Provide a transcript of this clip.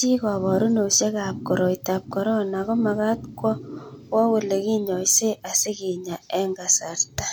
chi koborunosiekab ab koroitab korona komagat kowo Ole kinyoisee asikenya eng kasarta